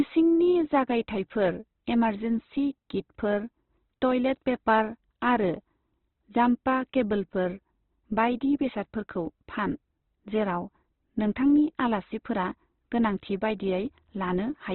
इसिंनि जागायथायफोर, एमारजेन्सी किटफोर, toilet paper आरो जाम्पा केबोलफोर बाइदि बेसादफोरखौ फान, जेराव नोंथांनि आलासिफोरा गोनांथि बायदियै लानो हायो।